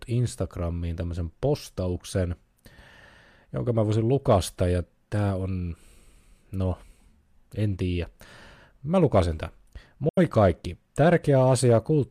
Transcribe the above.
Instagramiin tämmöisen postauksen, jonka mä voisin lukasta ja tää on, no, en tiedä. Mä lukasen tämän. Moi kaikki. Tärkeä asia